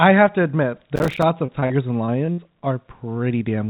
I have to admit, their shots of tigers and lions are pretty damn